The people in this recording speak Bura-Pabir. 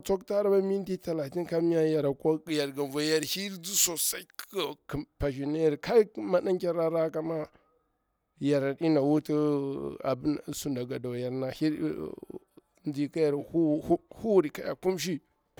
tsokti hara pa minti talatin kamya ya ga voyaru yar hir hirtsi sosaligiga pazhinayeri, keri madankar rarraka ma yara ɗena wuti suda ga dawa, nzi ka yar huru ka yar kumshi